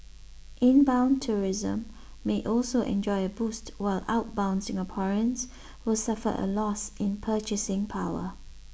inbound tourism may also enjoy a boost while outbound Singaporeans will suffer a loss in purchasing power